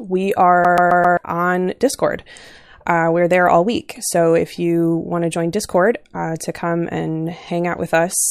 We are on Discord. Uh, we're there all week. So if you want to join Discord uh, to come and hang out with us